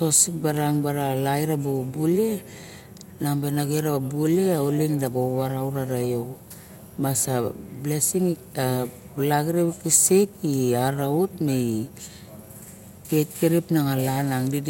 osoxo sik barang bara lairet bure nang banging bule long bana buvarait io masa blessing ula xirip kisip tubuna